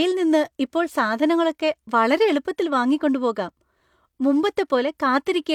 കടയിൽനിന്ന് ഇപ്പോൾ സാധനങ്ങളൊക്കെ വളരെ എളുപ്പത്തിൽ വാങ്ങിക്കൊണ്ട് പോകാം; മുമ്പത്തെ പോലെ കാത്തിരിക്കേണ്ട